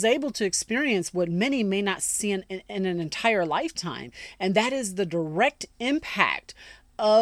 able to experience what many may not see in, in, in an entire lifetime, and that is the direct impact of